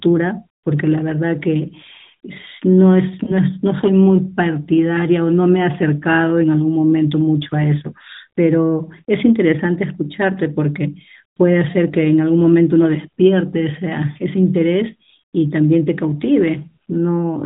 porque la verdad que es- no es, es- no soy muy partidaria o no me he acercado en algún momento mucho a eso. Pero es interesante escucharte porque puede ser que en algún momento uno despierte ese, ese interés y también te cautive. No